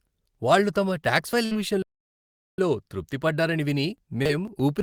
వాళ్ళు తమ tax filing విషయంలో తృప్తి పడ్డారని విని మేం ఊపిరి